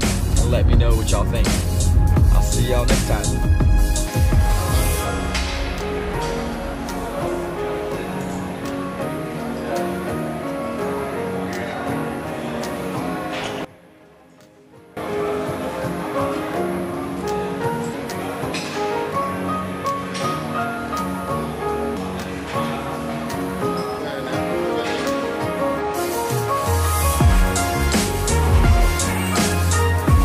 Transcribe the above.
and let me know what y'all think. I'll see y'all next time.